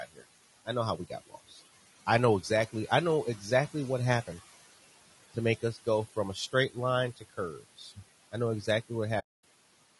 here. I know how we got lost. I know exactly. I know exactly what happened to make us go from a straight line to curves. I know exactly what happened.